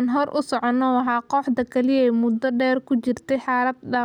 aan hore u socono, waa kooxda kaliya ee muddo dheer ku jirtay xaalad